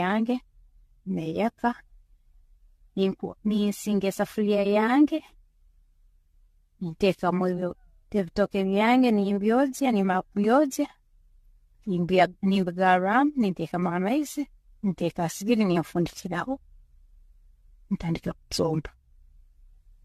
yange neyaka, ninsi ninsinga esafuriya yange ninteekamu ebi- ebitooke byange nimbyoojya, nimara kubyoojya nimbigaarramu, ninteekamu amaizi ninteeka ha sigiri ninfundikiraho, nintandika kucumba.